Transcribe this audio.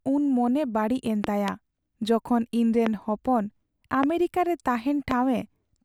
ᱩᱱ ᱢᱚᱱᱮ ᱵᱟᱹᱲᱤᱡ ᱮᱱ ᱛᱟᱭᱟ ᱡᱚᱠᱷᱚᱱ ᱤᱧᱨᱮᱱ ᱦᱚᱯᱚᱱ ᱟᱢᱮᱨᱤᱠᱟᱨᱮ ᱛᱟᱦᱮᱱ ᱴᱷᱟᱣᱼᱮ